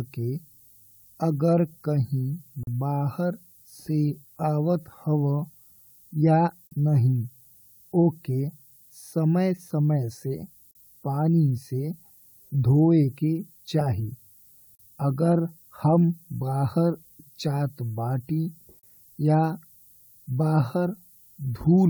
के अगर कहीं बाहर से आवत हवा या नहीं, ओके समय-समय से पानी से धोए के चाही। अगर हम बाहर जात बानीं या बाहर धूल